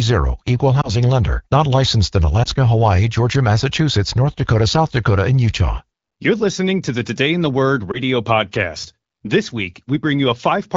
Equal housing lender. Not licensed in Alaska, Hawaii, Georgia, Massachusetts, North Dakota, South Dakota, and Utah. You're listening to the Today in the Word radio podcast. This week, we bring you a five